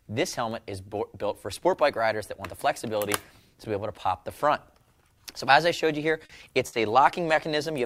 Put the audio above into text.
This helmet is built for sport bike riders that want the flexibility to be able to pop the front. So as I showed you here, it's a locking mechanism. You have